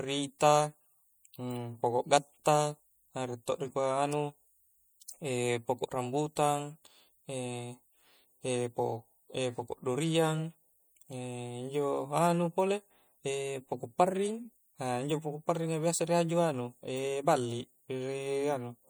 rita, pokok gatta, riek todo rikua anu, pokok rambutan, pokok durian, injo anu pole, pokok parring, injo pokok parring a biasa rihaju anu, rihaju balli, ri anu